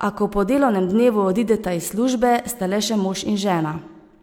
A, ko po delovnem dnevu odideta iz službe, sta le še mož in žena.